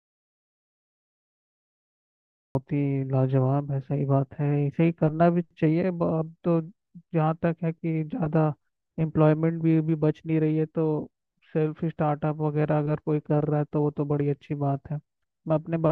बहुत ही लाजवाब है सही बात है ऐसे ही करना भी चाहिए ब- अब तो जहाँ तक है कि ज़्यादा एम्प्लॉयमेंट भी भी बच नहीं रही है तो सेल्फ स्टार्टअप वगैरह अगर कोई कर रहा है तो वो तो बड़ी अच्छी बात है मैं अपने